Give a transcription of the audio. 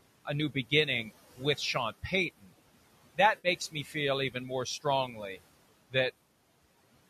a new beginning with Sean Payton that makes me feel even more strongly that